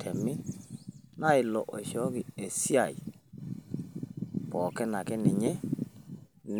olotemi naa ilo oishooki esiai pookin ake ninye